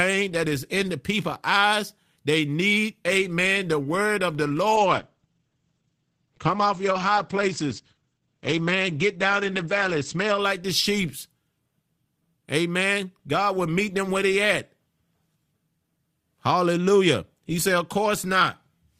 pain that is in the people's eyes. They need, amen, the word of the Lord. Come off your high places. Amen. Get down in the valley. Smell like the sheep's. Amen. God will meet them where they at. Hallelujah. He said, Of course not.